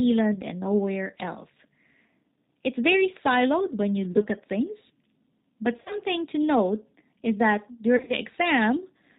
Thailand and nowhere else. It's very siloed when you look at things, but something to note is that during the exam,